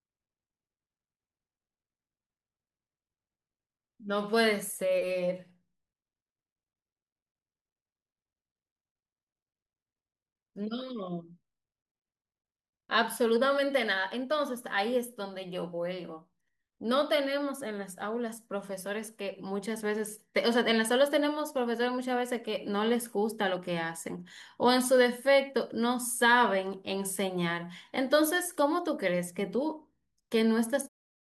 no puede ser. No. Absolutamente nada. Entonces, ahí es donde yo vuelvo. No tenemos en las aulas profesores que muchas veces, te- o sea, en las aulas tenemos profesores muchas veces que no les gusta lo que hacen o en su defecto no saben enseñar. Entonces, ¿cómo tú crees que tú, que no estás a gusto